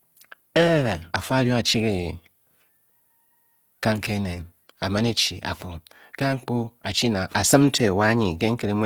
e-e a fii a nung a chi kanke ene, e mau e chi akpu, ke akpu a chi na? a sim to ewa anyi ke nkere